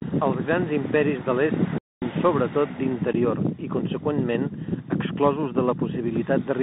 Els grans imperis de l'est sobretot d'interior i conseqüentment exclosos de la possibilitat de